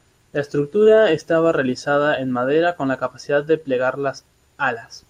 La estructura estaba realizada en madera, con la capacidad de plegar las alas.